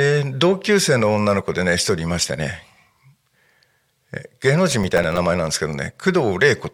えー、同級生の女の子でね、一人いましてね、芸能人みたいな名前なんですけどね、工藤玲子って